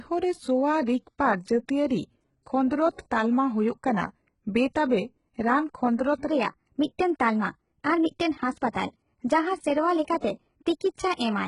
ᱞᱮᱦᱚᱼ ᱨᱮ ᱥᱳᱣᱟᱼᱨᱤᱜᱯᱟᱨ ᱡᱟᱛᱤᱭᱟᱹᱨᱤ ᱠᱷᱚᱸᱫᱽᱨᱚᱫᱽ ᱛᱟᱞᱢᱟ ᱦᱳᱭᱳᱭ ᱠᱟᱱᱟ ᱵᱮᱼᱛᱟᱵᱮ ᱨᱟᱱ ᱠᱷᱚᱸᱫᱽᱨᱚᱫᱽ ᱨᱮᱭᱟᱜ ᱢᱤᱫᱴᱟᱝ ᱛᱟᱞᱢᱟ ᱟᱨ ᱢᱤᱫᱴᱟᱝ ᱦᱟᱥᱯᱟᱛᱟᱞ, ᱡᱟᱦᱟᱸ ᱥᱮᱨᱣᱟ ᱞᱮᱠᱟᱛᱮ ᱛᱤᱠᱤᱪᱪᱷᱟ ᱮᱢ ᱟᱭ